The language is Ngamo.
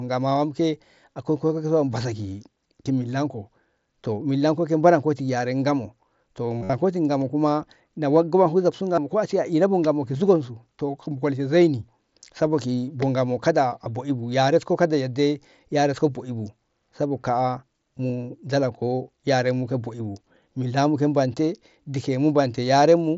ƴanko ki soma basa ki'i ki millan ko millanko ke monoti yare Ngamo na monoti bo Ngamo kuma na gomanko ki zabsu Ngamo a ishe Ngamon su to mu kolshe zaini bo Ngamo kada bo'i bu yaret ko ka bo'i bu sabo kaa'a mu dolonko yaren mu ke kada bo'i bu milla mu bante dikke mu ke bante kada